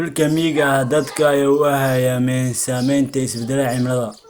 Dhulka miyiga ah, dadku way u hayaameen saamaynta isbeddelka cimilada.